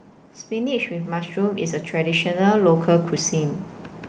Spinach with Mushroom IS A Traditional Local Cuisine